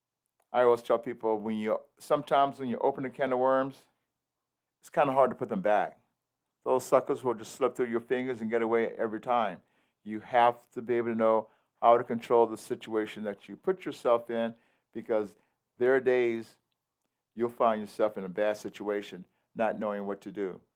I always tell people when you sometimes when you open a can of worms, it's kind of hard to put them back. Those suckers will just slip through your fingers and get away every time. You have to be able to know how to control the situation that you put yourself in because there are days you'll find yourself in a bad situation, not knowing what to do.